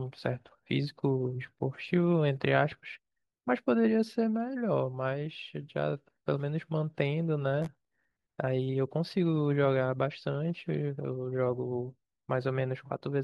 certo físico esportivo, entre aspas. Mas poderia ser melhor, mas já pelo menos mantendo, né? Aí eu consigo jogar bastante, eu jogo mais ou menos quatro vezes